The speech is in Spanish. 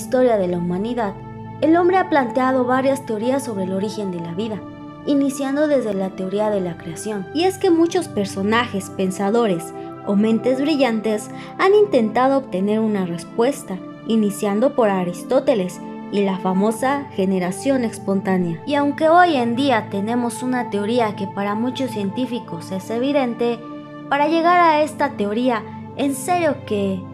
historia de la humanidad, el hombre ha planteado varias teorías sobre el origen de la vida, iniciando desde la teoría de la creación. Y es que muchos personajes, pensadores o mentes brillantes han intentado obtener una respuesta, iniciando por Aristóteles y la famosa generación espontánea. Y aunque hoy en día tenemos una teoría que para muchos científicos es evidente, para llegar a esta teoría, en serio que